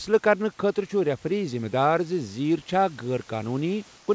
فٲصلہٕ کرنہٕ خٲطرٕ چھُ ریفری ذِمہ دار زِ زیٖر چھا غٲر قانونی، کُنہِ